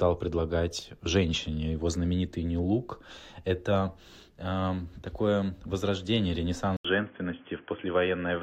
стал предлагать женщине. Его знаменитый не лук — это э, такое возрождение, ренессанс женственности в послевоенное